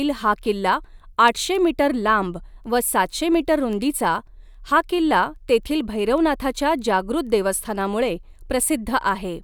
हा किल्ला आठशे मीटर लांब व सातशे मीटर रुंदी़चा हा किल्ला तेथील भैरवनाथाच्या जागृत देवस्थानामुळे प्रसिद्ध आहे.